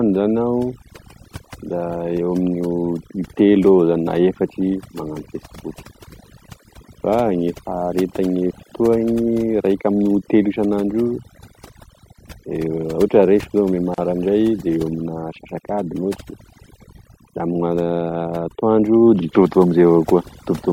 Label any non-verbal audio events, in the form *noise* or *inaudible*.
zany aho da eo aminio telo eo zany na efatry eo magnano fesiboky fa gne faretagne fotoany raiky aminio telo isanandr'io da zao ohatry oe raisiko gne maraindray de eo amina asasakadiny ohatry, da amina *hesitation* antoandro mitovitovy amzay avao koa mitovitovy